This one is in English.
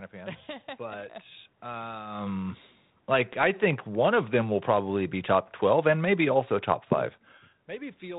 pants. but um, like, I think one of them will probably be top 12 and maybe also top five. Maybe Fields